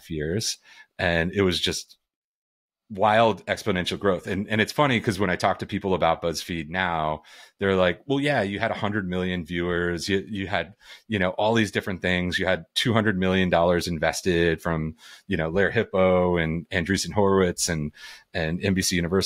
years. And it was just wild exponential growth. And, and it's funny because when I talk to people about BuzzFeed now, they're like, well, yeah, you had 100 million viewers. You, you had, you know, all these different things. You had $200 million invested from, you know, Lerer Hippeau and Andreessen Horowitz and, and NBC Universal.